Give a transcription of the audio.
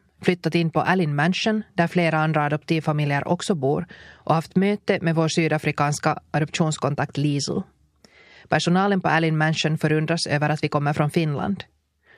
flyttat in på Allin Mansion där flera andra adoptivfamiljer också bor och haft möte med vår sydafrikanska adoptionskontakt Liesl. Personalen på Allin Mansion förundras över att vi kommer från Finland.